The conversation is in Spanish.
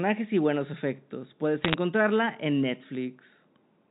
personajes y buenos efectos. Puedes encontrarla en Netflix.